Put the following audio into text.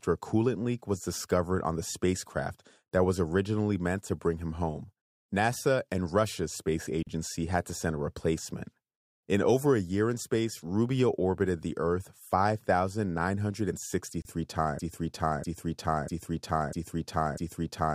a coolant leak was discovered on the spacecraft that was originally meant to bring him home. NASA and Russia's space agency had to send a replacement. In over a year in space, Rubio orbited the Earth 5,963 times. conducting